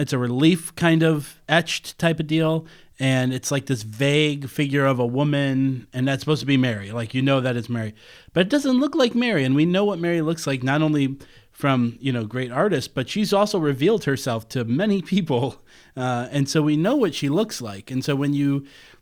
it's a relief kind of etched type of deal and it's like this vague figure of a woman and that's supposed to be Mary like you know that it's Mary but it doesn't look like Mary and we know what Mary looks like not only from you know great artists but she's also revealed herself to many people uh, and so we know what she looks like and so when you